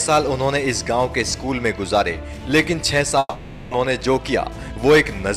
साल उन्होंने इस गांव के स्कूल में गुजारे लेकिन छह साल उन्होंने जो किया वो एक